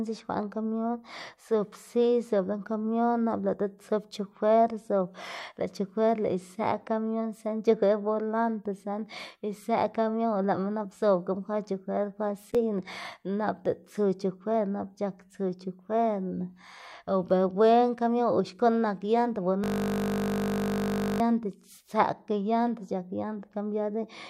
x̱uxkwaꞌ lën kamion zu zob siy zob lën kamion nap lëꞌ diꞌt zob chofer zob lëꞌ chofer lëꞌ izëꞌ kamion sën chofer bolante sën izëꞌ kamion o lëꞌma nap zobgama kwa chofer kwa siyna nap diꞌt tsu choferna nap c̲h̲ak tsu choferna o bela wen kamion o xkuꞌn nak yanta bo yanta stsëꞌka yanta c̲h̲ak yanta cabiar dzekna